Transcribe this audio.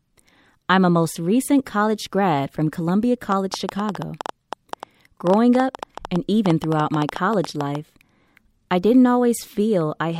I'm a most recent college grad from Columbia College, Chicago. Growing up, and even throughout my college life, I didn't always feel I